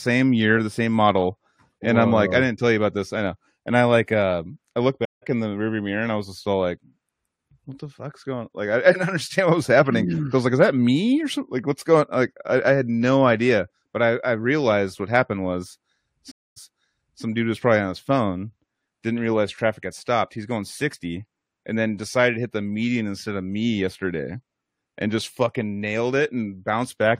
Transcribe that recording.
same year the same model and Whoa. I'm like I didn't tell you about this I know and I like uh I look back in the rearview mirror and I was just all like, what the fuck's going like I, I didn't understand what was happening. I mm. was like, is that me or something? Like what's going like I, I had no idea. But I, I realized what happened was some dude was probably on his phone, didn't realize traffic had stopped. He's going 60 and then decided to hit the median instead of me yesterday and just fucking nailed it and bounced back